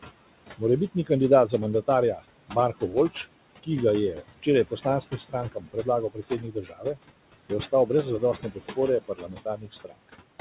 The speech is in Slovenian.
Morebitni kandidat za mandatarja Marko Voljč, ki ga je včeraj poslanskim strankam predlagal predsednik države, je ostal brez zadostne podpore parlamentarnih strank.